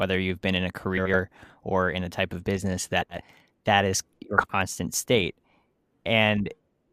whether you've been in a career or in a type of business that that is your constant state. And